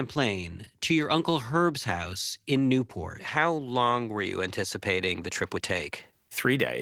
Champlain to your Uncle Herb's house in Newport? how long were you anticipating the trip would take? Three days.